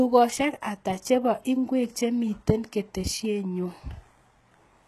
Tugoshek ata chebo ingwek chemiten ketesienyun